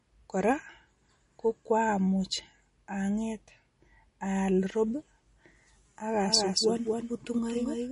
Kora ko koamuch anget aal rob ii ak asuguan kutungoik ii